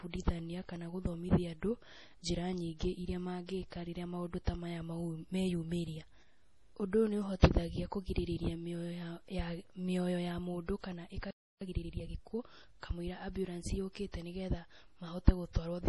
gũbundithania kana gĩa gũthomithia andũ njĩra nyingĩ iria mangĩka rĩria maũndũ ta maya meyumĩria. Ũndũ ũyũ nĩ ũhotithagia kũrigĩrĩria mĩoyo ya mũndũ kana ĩkagirĩrĩria gĩkuũ kamũira ambulance yũkĩte nĩ getha mahoite gũtwarwo